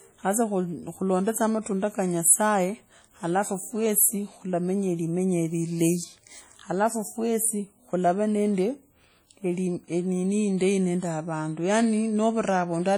hasa tsa khuloni matunda nyasaye halafu fwesi khulamenya linenya lilai, halafu fwasi khuleranende eli, enini indai nende avandu yaani novira atavundu